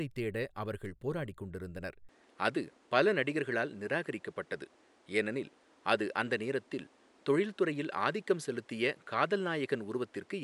தேட அவர்கள் போராடிக் கொண்டிருந்தனர், அது பல நடிகர்களால் நிராகரிக்கப்பட்டது, ஏனெனில் அது அந்த நேரத்தில் தொழில்துறையில் ஆதிக்கம் செலுத்திய காதல் நாயகன் உருவத்திற்கு